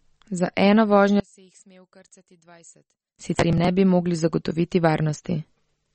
Za eno vožnjo se jih sme vkrcati dvajset, sicer jim ne bi mogli zagotoviti varnosti.